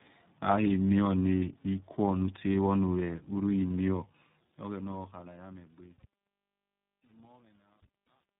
akhemiona, hi quanutse wonowe hilimion oghena okhala yamegbe amor me